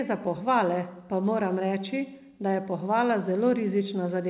za pohvale pa moram reči, da je pohvala zelo rizična